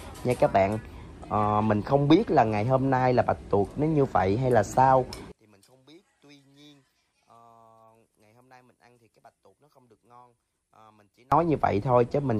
nha các bạn à, mình không biết là ngày hôm nay là bạch tuộc nó như vậy hay là sao thì mình không biết tuy nhiên à, ngày hôm nay mình ăn thì cái bạch tuộc nó không được ngon à, mình chỉ nói như vậy thôi chứ mình